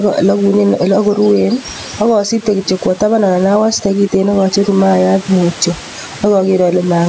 koloogunen ak koruen akosibteei kityook kwo tabaan anan awastee kiten ak acheruu maayat mutyoo ak ageer ale